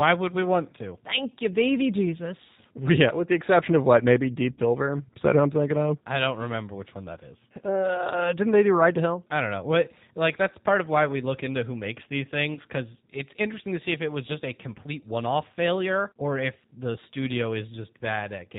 why would we want to? Thank you, baby Jesus. Yeah, with the exception of what, maybe Deep Silver? Is that who I'm thinking of? I don't remember which one that is. Uh, didn't they do Ride to Hell? I don't know. What, like, that's part of why we look into who makes these things because it's interesting to see if it was just a complete one off failure or if the studio is just bad at